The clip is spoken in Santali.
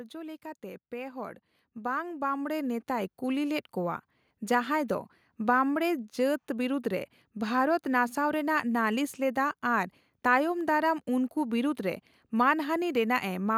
ᱚᱨᱡᱚ ᱞᱮᱠᱟᱛᱮ ᱯᱮ ᱦᱚᱲ ᱵᱟᱝᱼᱵᱟᱢᱵᱚᱽᱲᱮ ᱱᱮᱛᱟᱭ ᱠᱩᱞᱤᱞᱮᱫ ᱠᱚᱣᱟ, ᱡᱟᱦᱟᱣ ᱫᱚ ᱵᱟᱢᱵᱽᱲᱮ ᱡᱟᱹᱛ ᱵᱤᱨᱩᱫ ᱨᱮ ᱵᱷᱟᱨᱚᱛ ᱱᱟᱥᱟᱣ ᱨᱮᱱᱟᱜ ᱱᱟᱞᱤᱥ ᱞᱮᱫᱟ ᱟᱨ ᱛᱟᱭᱚᱢ ᱫᱟᱨᱟᱢ ᱩᱱᱠᱩ ᱵᱤᱨᱩᱫ ᱨᱮ ᱢᱟᱹᱱᱦᱟᱹᱱᱤ ᱨᱮᱱᱟᱜ ᱠᱚ